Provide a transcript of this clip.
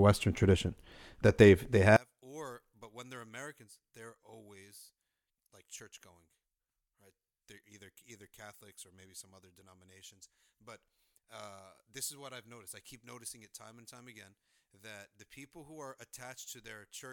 Western tradition that they've they have, or but when they're Americans, they're always like church going, right? They're either either Catholics or maybe some other denominations, but. Uh, this is what I've noticed. I keep noticing it time and time again that the people who are attached to their